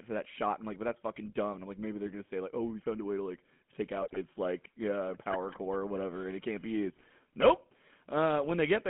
it for that shot. I'm like, but that's fucking dumb. And I'm like, maybe they're gonna say like, oh, we found a way to like take out its like uh, power core or whatever, and it can't be used. Nope. Uh, when they get